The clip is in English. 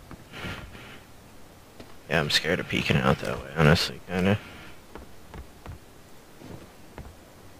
Yeah, I'm scared of peeking out that way, honestly, kinda.